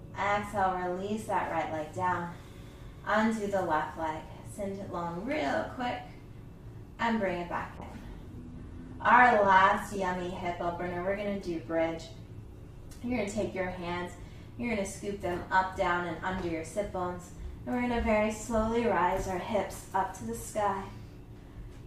Exhale, release that right leg down onto the left leg. Send it long real quick and bring it back in. Our last yummy hip opener, we're gonna do bridge. You're gonna take your hands you're going to scoop them up, down, and under your sit bones. And we're going to very slowly rise our hips up to the sky,